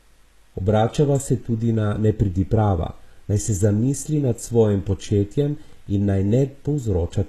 Obračava se tudi na nepridiprava, naj se zamisli nad svojim početjem in naj ne povzroča